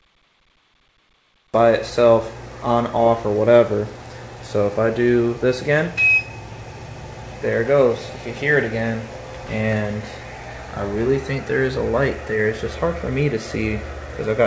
by itself, on, off, or whatever. So if I do this again, there it goes. You can hear it again. And I really think there is a light there. It's just hard for me to see because I've got